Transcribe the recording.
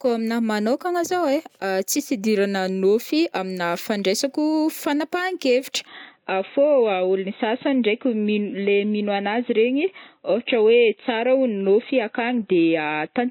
Kao aminahy manokagna zao ai tsisy idiran'ana nôfy amina fandraisako fanapahan-kevitry, fao ôlo ny sasany ndraiky mino leha mino anazy regny, ohatra hoe tsara hono nôfy i akagny de